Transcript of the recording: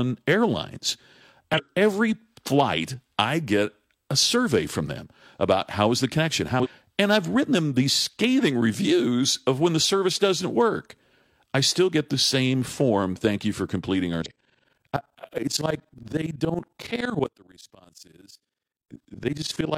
airlines. every flight, I get a survey from them about how is the connection, how And I've written them these scathing reviews of when the service doesn't work. I still get the same form, thank you for completing our I, it's like they don't care what the response is, they just feel like